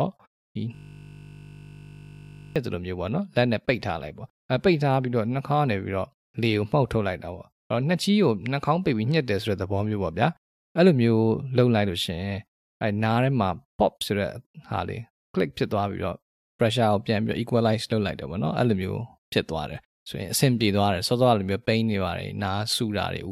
ော့ဒီက်သလိုမျိုးပေါ့နော်လက်နဲ့ပိတ်ထားလိုက်ပေါ့အဲပိတ်ထားပြီးတော့နှာခေါင်းနဲ့ပြီးတော့လေကိုမှုတ်ထုတ်လိုက်တာပေါ့အဲ့တော့နှစ်ချီကိုနှာခေါင်းပိတ်ပြီးညက်တယ်ဆိုတဲ့သဘောမျိုးပေါ့ဗျာအဲ့လိုမျိုးလှုပ်လိုက်လို့ရှင်အဲနားထဲမှာ pop ဆိုတဲ့ဟာလေး click ဖြစ်သွားပြီးတော့ pressure ကိုပြန်ပြီး equalize လုပ်လိုက်တယ်ပေါ့နော်အဲ့လိုမျိုးဖြစ်သွားတယ်ဆိုရင်အဆင်ပြေသွားတယ်စောစောလိုမျိုးပိန်းနေပါတယ်နားဆူတာတွေဥ